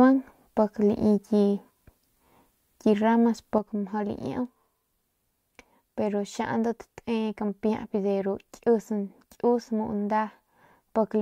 pak lii ki ramas pak mjau liian pero xiandat te kampiap de ru kius muu nda pik